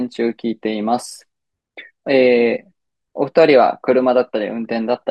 中聞いています。えー、お二人は車だったり運転だった